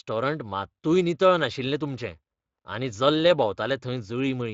Restaurant मात्तूय नितळ नाशिल्लें तुमचें आनी जल्ले भोंवताले थंय जळींमळीं. जेवण खाणाचो समीक्षक